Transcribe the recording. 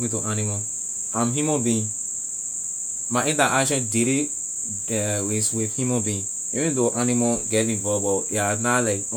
to animal am human being my interaction daily is with human being even though animal get involve but ley are not like